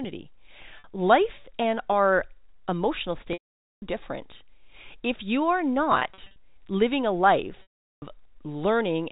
Life and our emotional state different. If you are not living a life learning